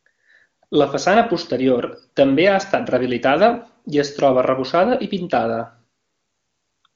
La façana posterior també ha estat rehabilitada i es troba arrebossada i pintada.